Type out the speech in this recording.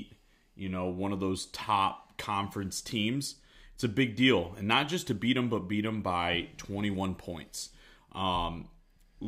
you know, one of those top conference teams. It's a big deal. And not just to beat them, but beat them by 21 points. Um,